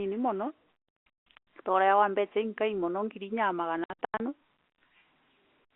munini mono twareaga mbeca inkai mono ngiri inya na magano jatano